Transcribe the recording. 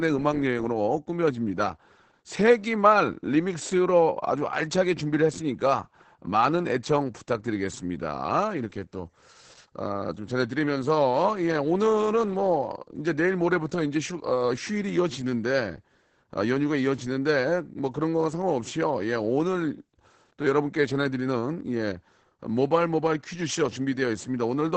음악 여행으로 꾸며집니다. 세기말 리믹스로 아주 알차게 준비를 했으니까 많은 애청 부탁드리겠습니다. 이렇게 또. 아, 좀 전해드리면서 예 오늘은 뭐 이제 내일 모레부터 이제 휴, 어, 휴일이 이어지는데 어, 연휴가 이어지는데 뭐 그런 거 상관없이요 예 오늘 또 여러분께 전해드리는 예 모발 모발 퀴즈쇼 준비되어 있습니다.